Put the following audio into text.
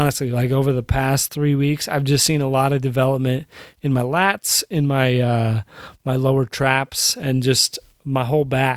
honestly like over the past three weeks i've just seen a lot of development in my lats in my uh my lower traps and just my whole back